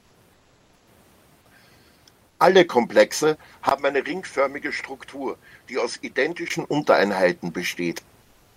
Alle Komplexe haben eine ringförmige Struktur, die aus identischen Untereinheiten besteht.